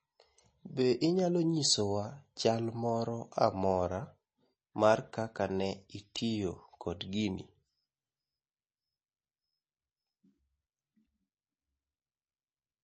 Be inyalo nyisowa chal moro amora mar kaka ne itiyo kod gini?